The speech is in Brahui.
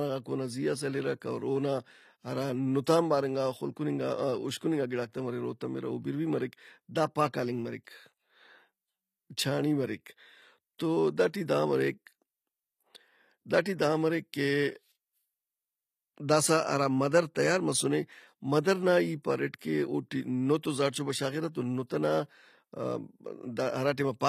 غاک اونا زی آ سلِرک اور اونا ہرا نُت آنباراِنگا خُلکُن انگا اُشکن انگا گڑاک تا مریرہ او تمرہ او بروے مریک۔ دا پاکالِنگ مریک، چھانڑی مریک۔ داٹی دا مریک کہ داسا ہرا مدر تیار مسنے۔ مدر نا ای پاریٹ کہ اوٹی نُت و زارچوبہ شاغِرہ تو نُت ئنا ا-ا- ہراٹیم آ